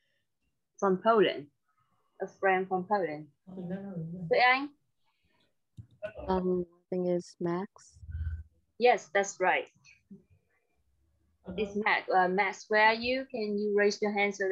From Poland, a friend from Poland. Oh, Yang. Um, I think it's Max. Yes, that's right. Uh-huh. It's Max. Uh, Max, where are you? Can you raise your hand so